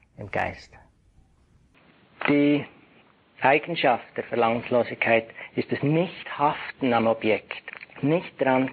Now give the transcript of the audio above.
im Geist. Die Eigenschaft der Verlangenslosigkeit ist das Nicht-Haften am Objekt, nicht dran